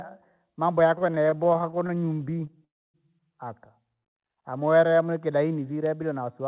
mambo yako neyaboa kunonyumbi, aka amwere mwikida ine viledule nawasiwasi.